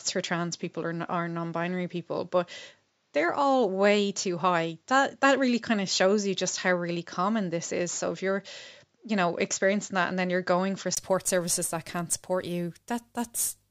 for trans people or, or non-binary people but they're all way too high that that really kind of shows you just how really common this is so if you're you know experiencing that and then you're going for support services that can't support you that that's